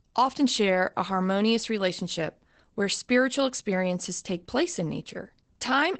often share a harmonious relationship where spiritual experiences take place in nature. Time